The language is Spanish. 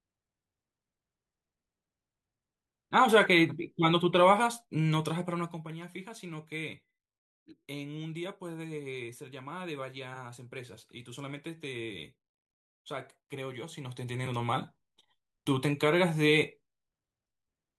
Ah, o sea que cuando tú trabajas, no trabajas para una compañía fija, sino que en un día puede ser llamada de varias empresas y tú solamente te, o sea, creo yo, si no estoy entendiendo mal, tú te encargas de